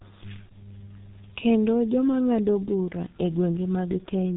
Kendo joma ng�ado bura e gwenge mag Kenya.